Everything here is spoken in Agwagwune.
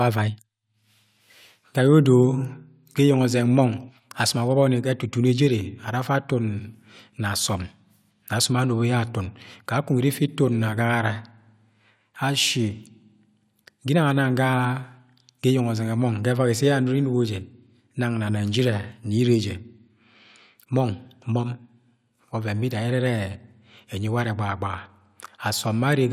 ovavai Ga yẹ odo, ga eyeng ọzẹng mọng asom awọbọ ga etutun ejere ara afa atun na asọm, ne asọm anobo ye atun, kakọng iri ifi itun na agagara. Ashi ginang anang ga eyeng ozeng ẹmọng ga ẹvak ise nọrọ inugo jẹ, nana na Nigeria ne ire je, mọnm, mọnm, wa ọvẹn bida ẹrẹ enyi warẹ gbagagbaga. Asọm be arre